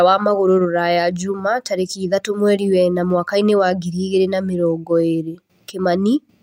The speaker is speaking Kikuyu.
wa magũrũ Ruraya Jumaa tarĩ ki ithatũ mweri wena mwakainĩ wa ngiri igĩ rĩ na mĩ rongo ĩ rĩ Kimani,